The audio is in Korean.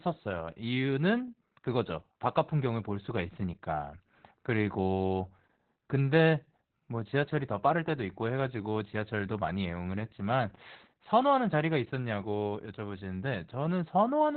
했었어요. 이유는 그거죠. 바깥 풍경을 볼 수가 있으니까. 그리고, 근데 뭐 지하철이 더 빠를 때도 있고 해가지고 지하철도 많이 애용을 했지만 선호하는 자리가 있었냐고 여쭤보시는데 저는 선호하는